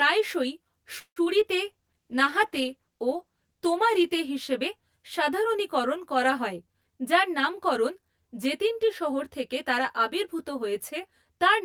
প্রায়শই Shurite, Nahate ও Tomarite হিসেবে সাধারণীকরণ করা হয়, যার নামকরণ যে তিনটি শহর থেকে তারা আবির্ভূত হয়েছে তার